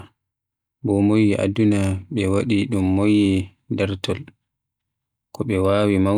Ɓe moƴƴi e aduna, ɓe waɗi ɗum moƴƴere darndol. Ko ɓe waawi